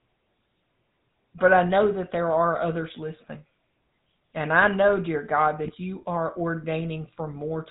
But I know that there are others listening. And I know, dear God, that you are ordaining for more